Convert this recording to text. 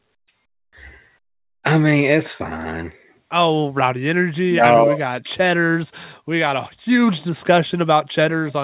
I mean, it's fine. Oh, rowdy energy. No. I mean, we got cheddars. We got a huge discussion about cheddars